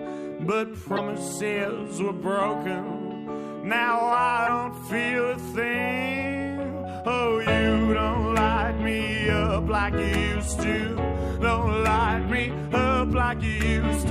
but promises were broken. Now I don't feel a thing. Oh, you don't light me up like you used to. Don't light me up like you used